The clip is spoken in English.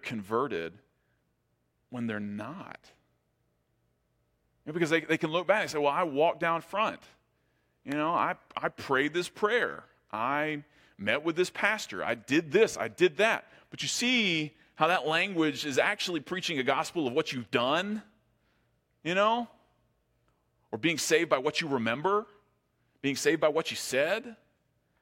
converted when they're not. You know, because they, they can look back and say, well, I walked down front. You know, I, I prayed this prayer. I met with this pastor. I did this. I did that. But you see how that language is actually preaching a gospel of what you've done, you know, or being saved by what you remember, being saved by what you said.